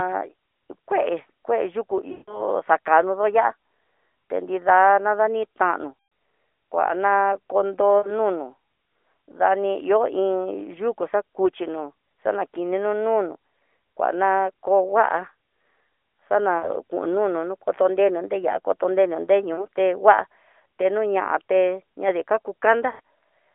kué kué yuku ihó xakano yi'á tena kuada nitano konyo'o nono dani ihó iin, yuku xakuchinó, xanakininó nunu kuana ko ngua xana nu nunu nakoto ndemo nreya kondemo nruñu, te ngua teñonate dekaku kanda,